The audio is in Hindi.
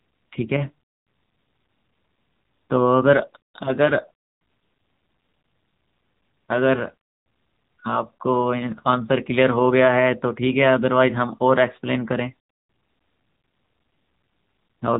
ठीक है तो अगर अगर अगर आपको आंसर क्लियर हो गया है तो ठीक है अदरवाइज हम और एक्सप्लेन करें हो